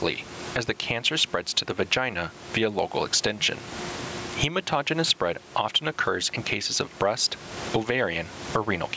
as the cancer spreads to the vagina via local extension hematogenous spread often occurs in cases of breast, ovarian, or renal